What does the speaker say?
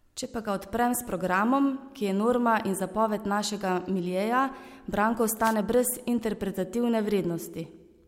Če pa ga odprem s programom, ki je norma in zapoved našega miljeja, Branko ostane brez interpretativne vrednosti.